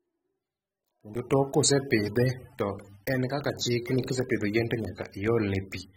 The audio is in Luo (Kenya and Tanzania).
Kendo tok kosepidhe to en kaka chik ni kisepidho yien to nyaka to iol ne pi.